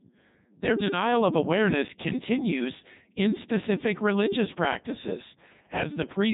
Their denial of awareness continues in specific religious practices, as the priests